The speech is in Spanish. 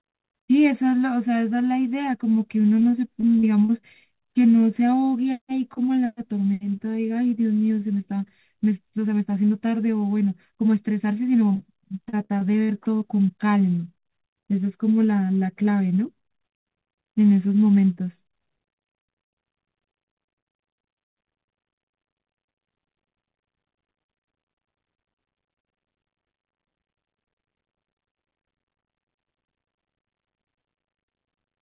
Sí, esa es la, o sea, esa es la idea, como que uno no se, digamos, que no se ahogue ahí como en la tormenta, diga, ay, Dios mío, se me está, me, es- o sea, me está haciendo tarde, o bueno, como estresarse, sino tratar de ver todo con calma. Esa es como la, la clave, ¿no? En esos momentos.